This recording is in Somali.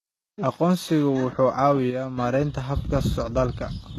Aqoonsigu wuxuu caawiyaa maaraynta habka socdaalka.